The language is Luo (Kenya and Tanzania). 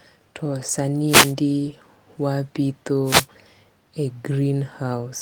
to sani endi wapitho e greenhouse